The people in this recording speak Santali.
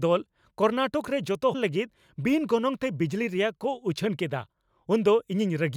ᱫᱚᱞ ᱠᱚᱨᱱᱟᱴᱚᱠ ᱨᱮ ᱡᱚᱛᱚ ᱞᱟᱹᱜᱤᱫ ᱵᱤᱱ ᱜᱚᱱᱚᱝᱛᱮ ᱵᱤᱡᱽᱞᱤ ᱨᱮᱭᱟᱜ ᱠᱚ ᱩᱪᱷᱟᱹᱱ ᱠᱮᱫᱟ ᱩᱱᱫᱚ ᱤᱧᱤᱧ ᱨᱟᱹᱜᱤ